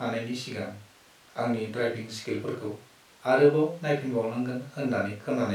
हानायनि सिगां आंनि ड्रायभिं स्किलफोरखौ आरोबाव नायफिनबावनांगोन होन्नानै खोनानायाव